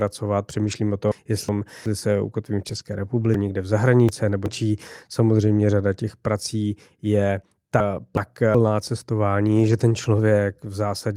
pracovat, přemýšlím o tom, jestli se ukotvím v České republice nebo někde v zahraničí. Samozřejmě řada těch prací je tak eh, plná cestování, že ten člověk v zásadě